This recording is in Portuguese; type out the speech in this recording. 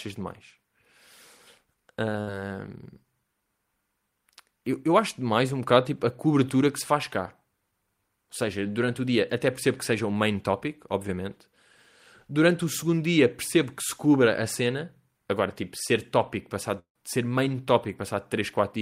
demais? Uh, eu, eu acho demais um bocado tipo, a cobertura que se faz cá. Ou seja, durante o dia até percebo que seja o main topic, obviamente. Durante o segundo dia percebo que se cubra a cena. Agora, tipo, ser tópico passado, ser main tópico passado 3, 4